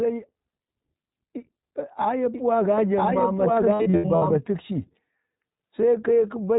sai ayapu agajaŋ mamato kəci daŋ babatkəkci, se kə kee ka